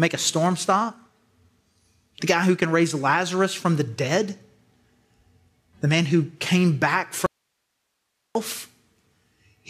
make a storm stop? The guy who can raise Lazarus from the dead? The man who came back from himself? He